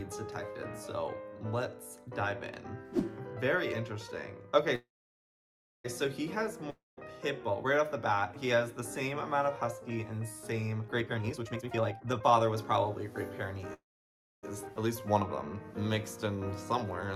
detected, so let's dive in. Very interesting. Okay, so he has more pit bull. Right off the bat, he has the same amount of husky and same Great Pyrenees, which makes me feel like the father was probably a Great Pyrenees. At least one of them mixed in somewhere